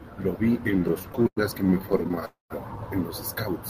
Lo vi en los curas que me formaron, en los "scouts",